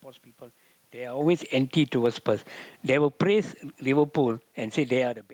force sports they are always anti towards Spurs they will praise Liverpool and say they are the